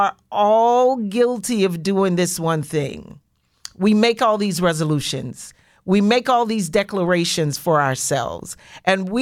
all guilty of doing this one thing. We make all these resolutions. We make all these declarations for ourselves. And